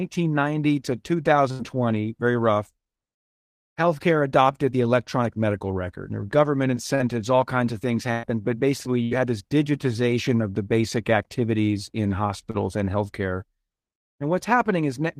1990 to 2020, very rough healthcare adopted the electronic medical record. And there were government incentives, all kinds of things happened. But basically, you had this digitization of the basic activities in hospitals and healthcare. And what's happening is,